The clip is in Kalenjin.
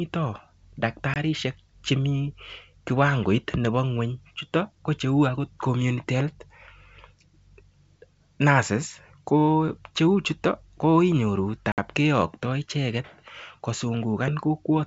daktarisiek chemi kiwangoit nebo ng'weny chuto ko cheu community health nurses ko cheu chuto ko inyoru taap keyoktoi icheket kosungungan